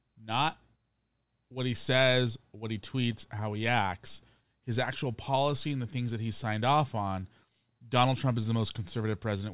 not what he says, what he tweets, how he acts, his actual policy and the things that he signed off on, Donald Trump is the most conservative president